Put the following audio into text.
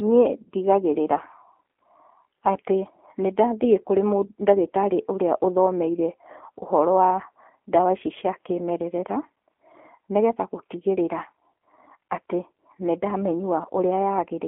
ni ndigagĩrĩra atĩ nĩndathiĩ kũrĩ mũ ndagĩtarĩ ũrĩa ũthomeire ũhoro wa ndawa ici cia kĩmerera, nĩgetha gũtigĩrĩra atĩ nĩndamĩnyua ũrĩa yagĩrĩire,